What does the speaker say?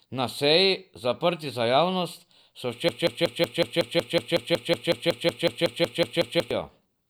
Na seji, zaprti za javnost, so včeraj